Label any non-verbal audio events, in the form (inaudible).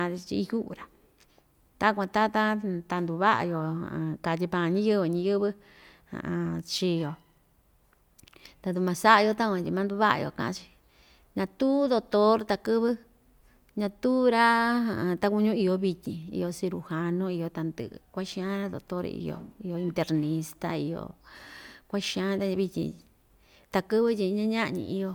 ka'an‑chi tyi iyu'u‑ra takuan tatan ta nduva'a‑yo (hesitation) katyi maa ñiyɨvɨ ñiyɨ́vɨ (hesitation) chii‑yo tatu ma‑sa'a‑yo takuan tyi ma‑nduva'a‑yo ka'an‑chi ñatuu doctor takɨ́vɨ ñatuu ra (hesitation) takuñu iyo vityin iyo cirujano iyo tandɨ'ɨ kua'a xaan doctor iyo iyo internista iyo, kua'a xaan de vityin takɨ́vɨ tyi ña‑ña'ñi iyo